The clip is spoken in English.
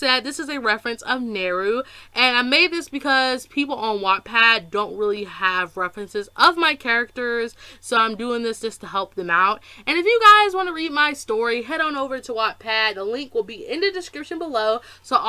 said, this is a reference of Neru, and I made this because people on Wattpad don't really have references of my characters, so I'm doing this just to help them out. And if you guys want to read my story, head on over to Wattpad. The link will be in the description below, so all